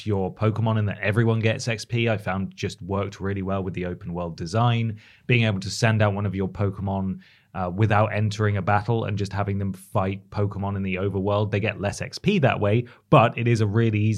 your Pokemon and that everyone gets XP, I found just worked really well with the open world design. Being able to send out one of your Pokemon uh, without entering a battle and just having them fight Pokemon in the overworld, they get less XP that way, but it is a really easy